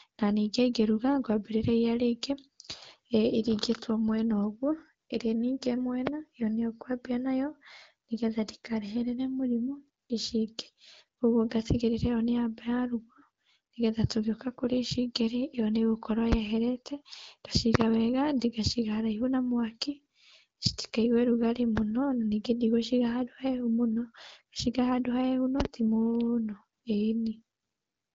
na ningĩ ngĩruga ngwambĩrĩria iria rĩngĩ iringĩtwo mwena ũguo ĩrĩa ninge mwena ĩyo niyo ngwambia nayo nĩgetha ndĩkareherere mũrimũ ici ingĩ ũguo ngatigĩrĩra ĩyo nĩyamba yarugwo nĩgetha tũgĩoka kũríĩ ici ingĩ ĩyo nĩ ĩgúũorwo yeherete ngaciga wega ngaciga haraihu na mwaki citikaigue rugarĩ mũno na ningĩ ndigũciga handũ hahehu mũno ngaciiga handũ hahehu no ti mũno.